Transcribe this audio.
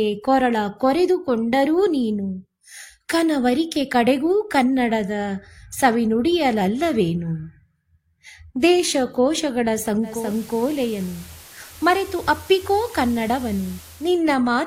ಕೊರಳ ಕೊರೆದುಕೊಂಡರೂ ನೀನು ಕನವರಿಕೆ ಕಡೆಗೂ ಕನ್ನಡದ ಸವಿ ನುಡಿಯಲಲ್ಲವೇನು ದೇಶ ಕೋಶಗಳ ಸಂಕೋಲೆಯನು ಮರೆತು ಅಪ್ಪಿಕೋ ಕನ್ನಡವನು ನಿನ್ನ